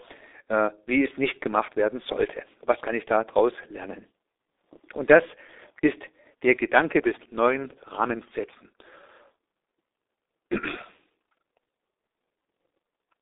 äh, wie es nicht gemacht werden sollte? Was kann ich daraus lernen? Und das ist der Gedanke des neuen Rahmens setzen.